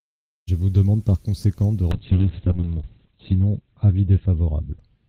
Je vous demande par conséquent de retirer ces amendements, sinon avis défavorable.